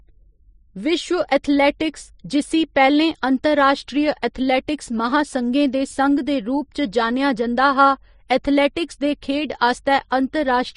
विश्व एथलेटिक्स, जिस्सी पैह्‌लें अंतर्राश्ट्रीय एथलेटिक्स महासंघें दे संघ दे रूप च जानेआ जंदा हा, एथलेटिक्स दे खेढ आस्तै अंतर्राश्ट्रीय